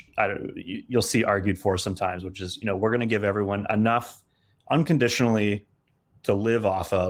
I, you'll see argued for sometimes which is you know we're going to give everyone enough unconditionally to live off